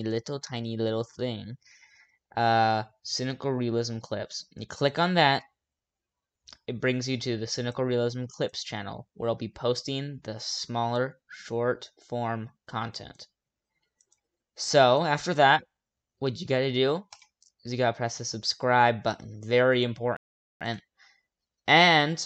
little tiny little thing. Uh cynical realism clips. You click on that, it brings you to the Cynical Realism Clips channel, where I'll be posting the smaller, short form content. So, after that, what you gotta do is you gotta press the subscribe button. Very important. And